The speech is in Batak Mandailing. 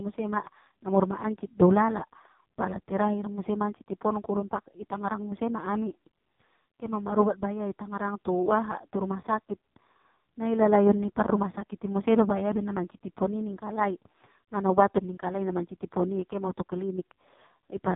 muse ma na mor ma ancit do ulala pala terahir muse mancit iponku dompak i tangerang muse ma ami ke ma au marubat baya i tangerang tu aha tu rumah sakit na i lalaion ni par rumah sakiti do baya ibaen na mancit ipon ning kalai ngana ubaton ning kalai na mancit ipon i ke ma au tu klinik i